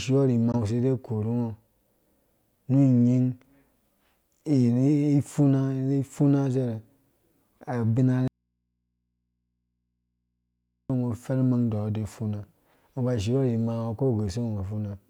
ushiɔ ri imang, ungo uside ukorungo nu nying ri ipfuna cere abina ungo ufɛr imang udorhude ufuna ungo uba ushiɔ vi imanga ungo ukoru gose ungo ufuna